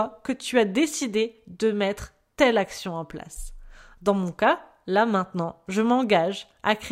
que tu as décidé de mettre telle action en place. Dans mon cas, là maintenant, je m'engage à créer